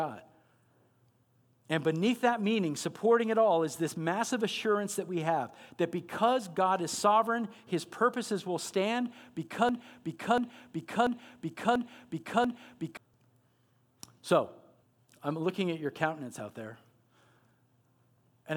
God. And beneath that meaning, supporting it all, is this massive assurance that we have that because God is sovereign, his purposes will stand. Because So, I'm looking at your countenance out there. And